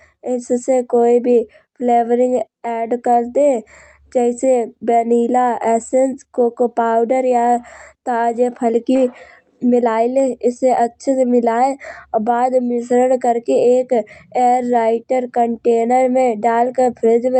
इसे कोई भी फ्लेवरिंग ऐड कर दे। जैसे वनीला अस्सेन्स कोको पाउडर या ताजे फल की मिलाये ले। इसे अच्छे से मिलाये और बाद में मिश्रण करके एक एयर टाइटर कंटेनर में डाल कर फ्रिज में